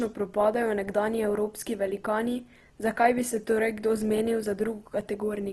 propadajo nekdanji evropski velikani, zakaj bi se torej kdo zmenil za drugokategornike?